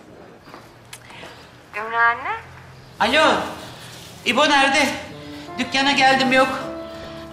Ümran anne? Alo. İbo nerede? Dükkana geldim yok.